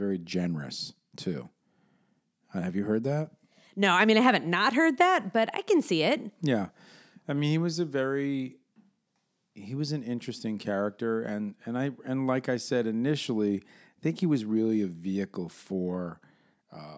very generous too. Uh, have you heard that? No, I mean I haven't not heard that, but I can see it. Yeah, I mean he was a very he was an interesting character, and and I and like I said initially, I think he was really a vehicle for uh,